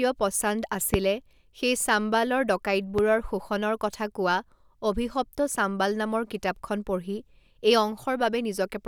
পচান্দ আছিলে, তেওঁ চাম্বালৰ ডকাইতবোৰৰ শোষণৰ কথা কোৱা অভিষপ্ত চাম্বাল নামৰ কিতাপখন পঢ়ি এই অংশৰ বাবে নিজকে